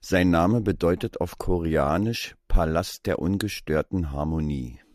Sein Name bedeutet auf Koreanisch „Palast der ungestörten Harmonie“.